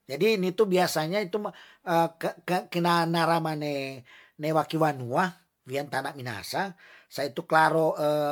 jadi nitu biasanya itu ke- ke- kena na ramane, newaki wanua, wiyan tana' minahasa, saya tu klaro